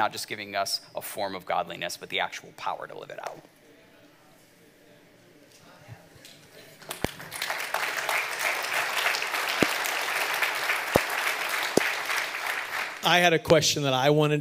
Not just giving us a form of godliness, but the actual power to live it out. I had a question that I wanted